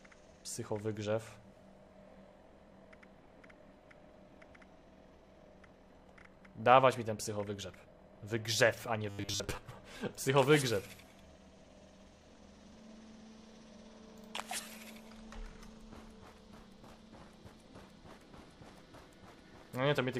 psychowygrzew. Dawać mi ten psychowygrzeb. Wygrzew, a nie wygrzeb. Psychowygrzew. No nie, to mi